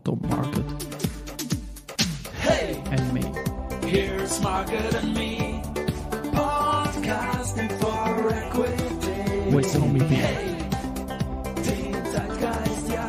Motto Market. Hey, and me. Here's Market and me. always on me beat.